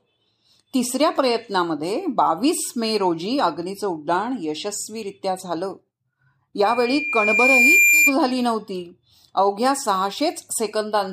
तिसऱ्या प्रयत्नामध्ये बावीस मे रोजी अग्नीचं उड्डाण यशस्वीरित्या झालं यावेळी कणभरही चूक झाली नव्हती अवघ्या सहाशेच सेकंदांचं